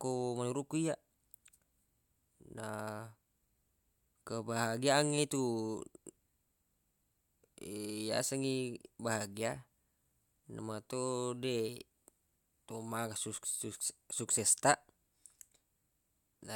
ku menurukku iyyaq na kebahagiaan itu yasengngi bahagia namo to deq to maga suks- sus- sukses taq